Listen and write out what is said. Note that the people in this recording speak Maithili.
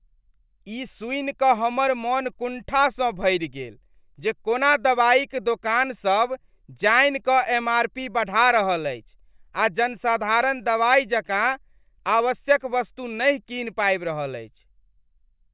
ई सुनि कऽ हमर मन कुण्ठासँ भरि गेल जे कोना दवाईक दोकानसभ जानि कऽ एमआरपी बढ़ा रहल अछि आ जनसाधारण दवाई जकाँ आवश्यक वस्तु नहि कीन पाबि रहल अछि।